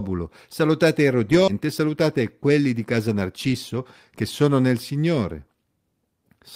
salutate Erodione, parente, salutate quelli di casa Narcisso, che sono nel Signore.